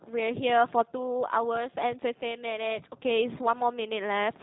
we're here for two hours and fifteen minutes okay it's one more minute left